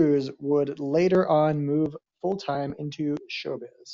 Cruz would later on move full-time into showbiz.